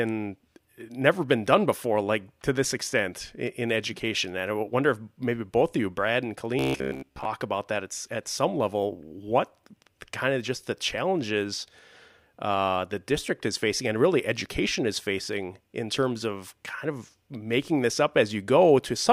been never been done before, like to this extent in, education. And I wonder if maybe both of you, Brad and Colleen, can talk about that at, at some level. What kind of just the challenges uh, the district is facing, and really education is facing in terms of kind of making this up as you go to some